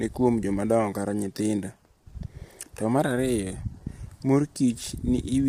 kuom jomadongo kata nyithindo. To marariyo, mor kich ni